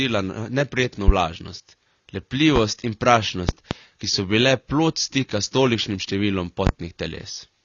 čutila neprijetno vlažnost, lepljivost in prašnost, ki so bile plod stika s tolikšnim številom potnih teles.